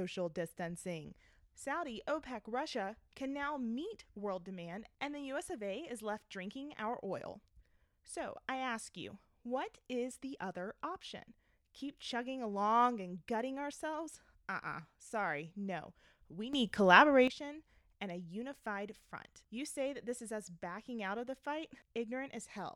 social distancing. Saudi, OPEC, Russia can now meet world demand, and the US of A is left drinking our oil. So, I ask you, what is the other option? keep chugging along and gutting ourselves? Uh uh-uh, uh sorry, no. We need collaboration and a unified front. You say that this is us backing out of the fight? Ignorant as hell.